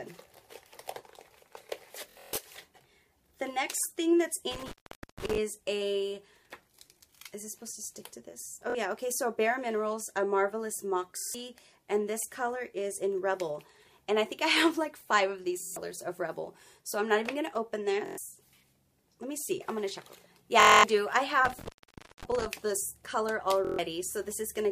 The next thing that's in is a, is this supposed to stick to this? Oh yeah, okay, so Bare Minerals, a Marvelous Moxie, and this color is in Rebel. And I think I have like five of these colors of Rebel. So I'm not even gonna open this. Let me see, I'm gonna check yeah, do. I have of this color already. So this is going